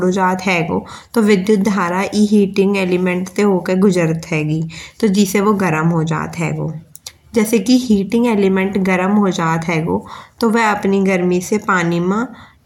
जात हेगो तो विद्युत धारा ई हीटिंग एलिमेंट्स से होके गुजरत हेगी। तो जिसे वो गरम हो जात हेगो। जैसे कि हीटिंग एलिमेंट गरम हो जात हेगो। तो वह अपनी गर्मी से पानी मा